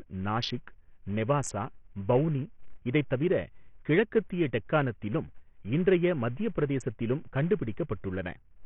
நாஷிக், நெவாசா, பௌனி, இதைத் தவிர கிழக்கத்திய டெக்கணத்திலும் இன்றைய மத்தியப் பிரதேசத்திலும் கண்டுபிடிக்கப்பட்டுள்ளன.